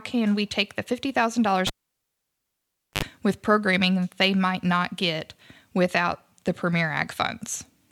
can we take the $50,000 with programming that they might not get without the Premier Ag funds?